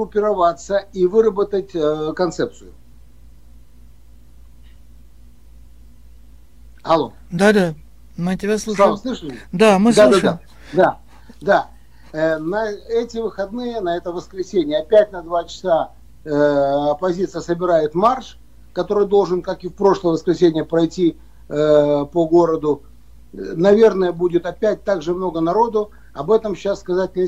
перегруппироваться и выработать э, концепцию. Алло. Да-да, мы тебя слушаем. Слава, слышали? Да, мы да, слушаем. Да, да, да. да. Э, на эти выходные, на это воскресенье, опять на два часа э, оппозиция собирает марш который должен, как и в прошлое воскресенье, пройти э, по городу. Наверное, будет опять так же много народу. Об этом сейчас сказать